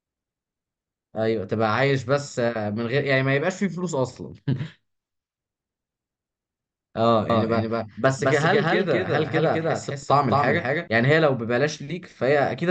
ايوه تبقى عايش بس من غير يعني ما يبقاش فيه فلوس اصلا اه يعني بقى بس ك- هل كده هل كده هتحس بطعم الحاجه يعني هي لو ببلاش ليك فهي اكيد